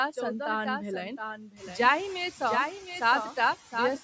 चौदहटा संतान भेलनि, जाहिमे सँ सातटा